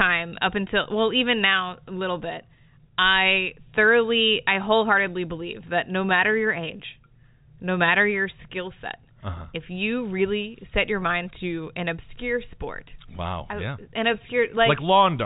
time up until well, even now a little bit, I thoroughly, I wholeheartedly believe that no matter your age, no matter your skill set, uh-huh. if you really set your mind to an obscure sport, wow, I, yeah, an obscure like like lawn